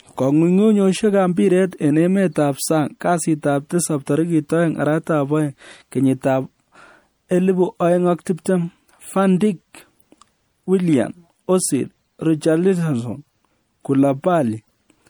Kong'ung'uyosiekab mpiret en emetab sang kasitab tisap 02/02/2020: Van Dijk, Willian, Ozil, Richarlison, Koulibaly,